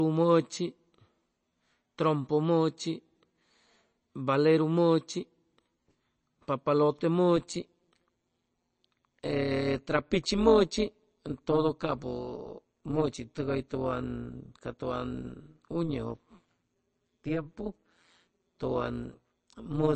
mʉchi, trompo mʉchi, baleru mʉchi, papalote mʉchi, trapichi mʉchi, todo capʉ mʉchi tʉgay tʉwan ca tʉwan uñeʉg tiempu tʉwan